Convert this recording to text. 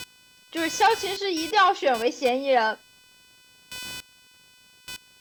就是肖琴是一定要选为嫌疑人，